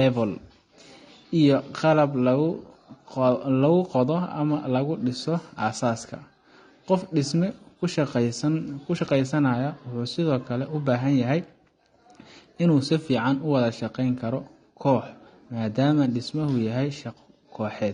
level, iyo qalabka lagu qodo ama lagu dhiso aasaaska. Qof dhisme ku shaqaynaya wuxuu sidoo kale u baahan yahay in uu si fiican u wada shaqeyn karo koox, maadaama dhismahu yahay shaqo kooxeed.